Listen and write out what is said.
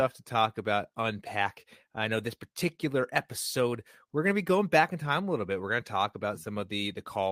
to talk about, unpack. I know this particular episode, we're going to be going back in time a little bit. We're going to talk about some of the the calls